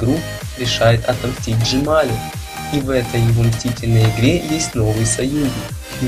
игру, решает отомстить Джемалю. И в этой его мстительной игре есть новый союзник –